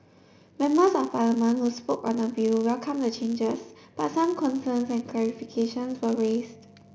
members of Parliament who spoke on the bill welcomed the changes but some concerns and clarifications were raised